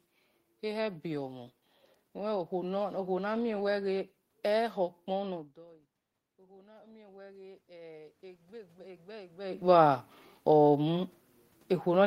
ekhebe ohe omhon okhuo namien ghe ehoukpon no-dole okhuo namien ghe egbe-le, egbele ole-omu okhuo